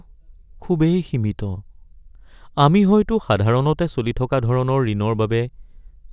খুবেই সীমিত! আমি হয়তো সাধাৰণতে চলি থকা ধৰণৰ ঋণৰ বাবে